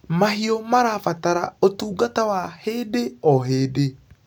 mahiũ marabatara ũtungata wa hĩndĩ o hĩndĩ